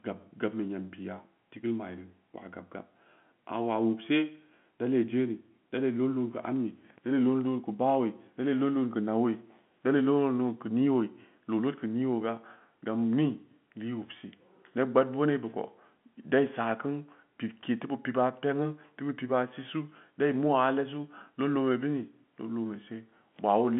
gaɓɓu nyam piya, tigal ma’ireu wad gabga, aa waa wubse, da ke zaeni? Da lee lod loon keu ammi? Da lee lod loon keu baa ooyi? Da lee lod lood keu na’ooyi, da lee lood loon keu nii ooyi? Loo lod keu mii ooga, gam ni? Lii wubse, neb gbaad deu bu piba pengnu, da bu piba sisu dai maya lesu, lod loon be turu? Llood loon be see, abaa oo